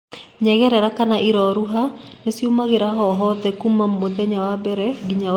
Nyengerera kana iroruha nĩciumagĩra hohothe kuma mũthenya wa mbere ginya